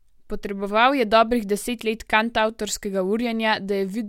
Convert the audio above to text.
Potreboval je dobrih deset let kantavtorskega urjenja, da je